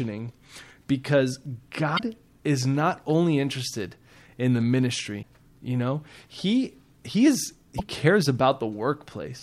mentioning because God is not only interested in the ministry, you know, He he is cares about the workplace.